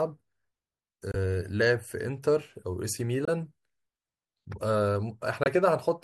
آه لعب في انتر او اي سي ميلان آه م- احنا كده هنحط